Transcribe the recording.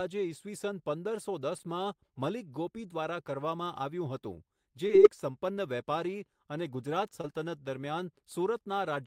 અંદાજે ઇસવીસન પંદરસો દસમાં મલિક ગોપી દ્વારા કરવામાં આવ્યું હતું, જે એક સંપન્ન વેપારી અને ગુજરાત સલ્તનત દરમિયાન સુરતના